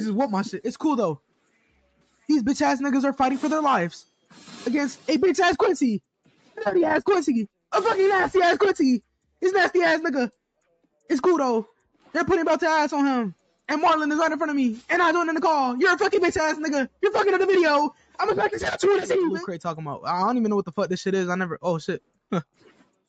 is what my shit. It's cool, though. These bitch ass niggas are fighting for their lives against a bitch ass Quincy. Nasty ass Quincy. A fucking nasty ass Quincy. This nasty ass nigga. It's cool, though. They're putting about their ass on him. And Marlon is right in front of me. And I doing in the call. You're a fucking bitch ass nigga. You're fucking in the video. I'm expecting to see you. What is he? What's Craig talking about? I don't even know what the fuck this shit is. I never. Oh, shit.